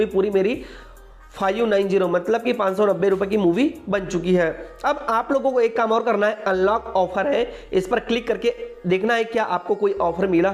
पूरी मेरी five nine zero मतलब कि पाँच सौ नब्बे रुपये की मूवी बन चुकी है अब आप लोगों को एक काम और करना है अनलॉक ऑफर है इस पर क्लिक करके देखना है क्या आपको कोई ऑफर मिला